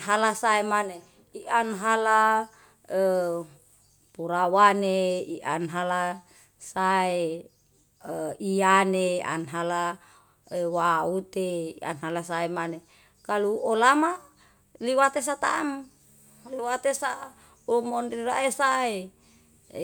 sae maneh, i an hala e purawane ian hala sae e iane anhala waute ian hala sai maneh. Kalu olama liwate satam liwate sa omon raesa sae. I